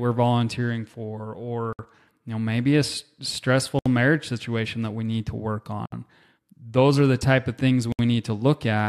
we're volunteering for, or you know maybe a s- stressful marriage situation that we need to work on. Those are the type of things we need to look at